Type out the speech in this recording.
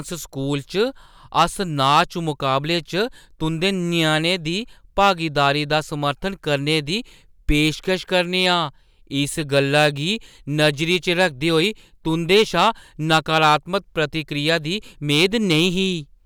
School च, अस नाच मकाबले च तुंʼदे ञ्याणे दी भागीदारी दा समर्थन करने दी पेशकश करा 'रने आं, इस गल्ला गी नजरी च रखदे होई तुंʼदे शा नकारात्मक प्रतिक्रिया दी मेद नेईं ही ।